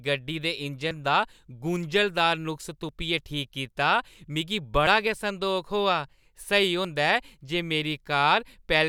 गड्डी दे इंजन दा गुंझलदार नुक्स तुप्पियै ठीक कीता, मिगी बड़ा गै संदोख होआ। सेही होंदा ऐ जे मेरी कार पैह्‌लें